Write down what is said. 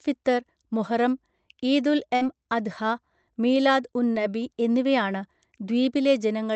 ഫിത്തർ, മുഹറം, ഈദ് ഉൽഎം അദ്ഹ, മീലാദ് ഉൻ നബി എന്നിവയാണ് ദ്വീപിലെ ജനങ്ങൾ